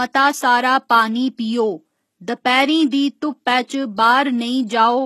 मता सारा पानी पीओ, दपैह्‌रीं दी धुप्पै च बाह्‌र नेईं जाओ